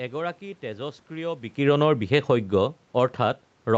এগৰাকী তেজষ্ক্ৰিয় বিকিৰণৰ বিশেষজ্ঞ অৰ্থাৎ